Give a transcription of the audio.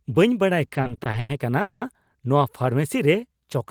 ᱵᱟᱹᱧ ᱵᱟᱰᱟᱭ ᱠᱟᱱ ᱛᱟᱦᱮᱸ ᱠᱟᱱᱟ ᱱᱚᱶᱟ ᱯᱷᱟᱨᱢᱮᱥᱤ ᱨᱮ ᱪᱚᱠᱞᱮᱴ